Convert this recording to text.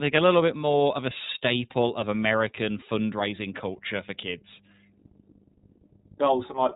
a little bit more of a staple of American fundraising culture for kids. Oh, some like